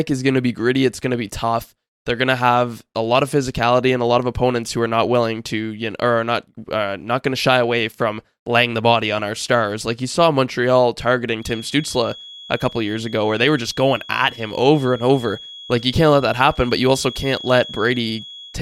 is going to be gritty. It's going to be tough. They're going to have a lot of physicality and a lot of opponents who are not willing to, you know, or are not uh, not going to shy away from laying the body on our stars. Like you saw Montreal targeting Tim Stutzle a couple years ago, where they were just going at him over and over. Like you can't let that happen, but you also can't let Brady